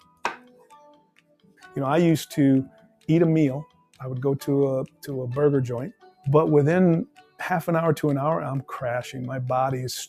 You know, I used to eat a meal. I would go to a, to a burger joint. But within half an hour to an hour, I'm crashing. My body is